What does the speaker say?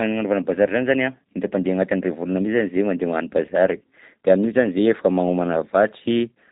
fagnanovana bazary zany zany a indraim-pandeha agnatin'ny iray volana mi zany zahay mandeha magnano bazary, de amin'io zany zahay efa magnomana vatsy